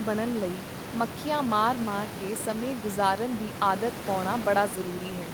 ਬਣਨ ਲਈ ਮੱਖੀਆਂ ਮਾਰ-ਮਾਰ ਕੇ ਸਮੇਂ ਗੁਜ਼ਾਰਨ ਦੀ ਆਦਤ ਪਾਉਣਾ ਬੜਾ ਜ਼ਰੂਰੀ ਹੈ.